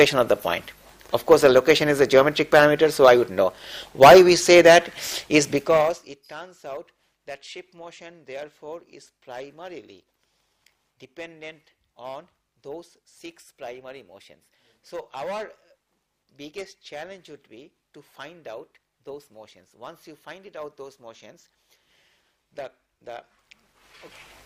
of the point. Of course, the location is a geometric parameter, so I would know. Why we say that is because it turns out that ship motion therefore is primarily dependent on those six primary motions. So, our biggest challenge would be to find out those motions. Once you find it out those motions, the, the